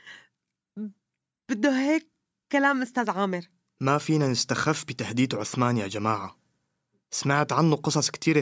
بده هيك كلام أستاذ عامر ما فينا نستخف بتهديد عثمان يا جماعة سمعت عنه قصص كتيرة